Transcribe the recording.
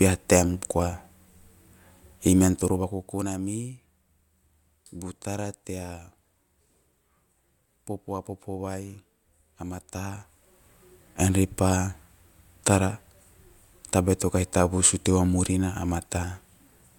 peha taem koa ei mean toro vokokona me, butara tea popo a popo vai a mata ean re pa tara a tabae to kahi tavus u teo vamurina a mata.